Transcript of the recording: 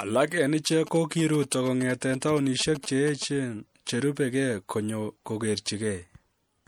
Alak en ichek ko kiruto kong'eten taonisiek che yechen cherubege konyo kogerchigei